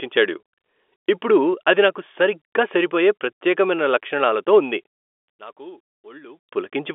సూచించాడు, ఇప్పుడు అది నాకు సరిగ్గా సరిపోయే ప్రత్యేకమైన లక్షణాలతో ఉంది. నాకు ఒళ్ళు